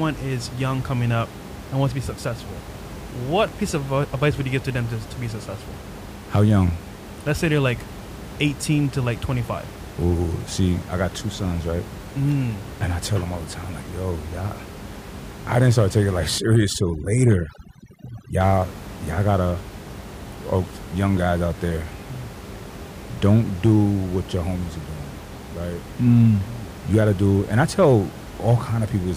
is young coming up and wants to be successful. What piece of advice would you give to them to, to be successful? How young? Let's say they're like 18 to like 25. Oh, see, I got two sons, right? Mm. And I tell them all the time, like, yo, y'all, I didn't start taking like serious till later. Mm. Y'all, y'all gotta Oh, young guys out there, mm-hmm. don't do what your homies are doing, right? Mm-hmm. You got to do, and I tell all kind of people